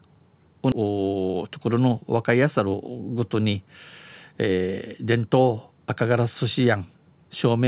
こところの分かりやすさをごとに、えー、伝統赤ガラス寿司やん照明